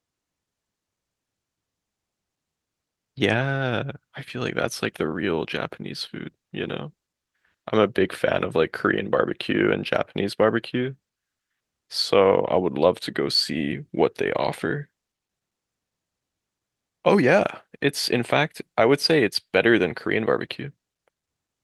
Yeah, I feel like that's like the real Japanese food, you know. I'm a big fan of like Korean barbecue and Japanese barbecue, so I would love to go see what they offer. Oh yeah, it's in fact, I would say it's better than Korean barbecue.